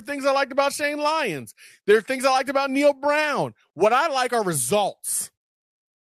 things I liked about Shane Lyons. There are things I liked about Neal Brown. What I like are results.